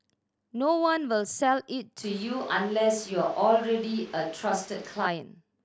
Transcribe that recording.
no one will sell it to you unless you're already a trusted client